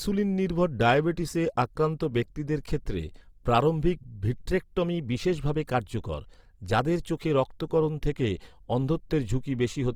insulin নির্ভর ডায়াবেটিসে আক্রান্ত ব্যক্তিদের ক্ষেত্রে প্রারম্ভিক ভিট্রেক্টমি বিশেষভাবে কার্যকর, যাদের চোখে রক্তক্ষরণ থেকে অন্ধত্বের ঝুঁকি বেশি হতে